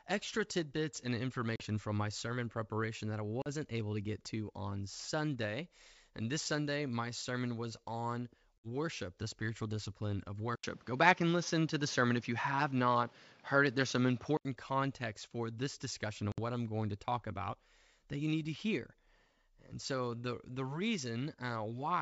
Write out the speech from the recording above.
extra tidbits and information from my sermon preparation that I wasn't able to get to on Sunday. And this Sunday, my sermon was on worship, the spiritual discipline of worship. Go back and listen to the sermon if you have not heard it. There's some important context for this discussion of what I'm going to talk about that you need to hear. And so the the reason uh, why